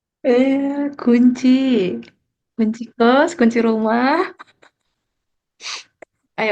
Eh, kunci. Kunci kos, kunci rumah. Ayo